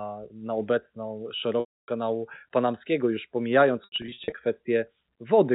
na obecną szerokość kanału panamskiego, już pomijając oczywiście kwestie wody,